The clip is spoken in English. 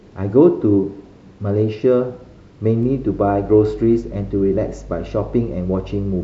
I go to Malaysia mainly to buy groceries and to relax by shopping and watching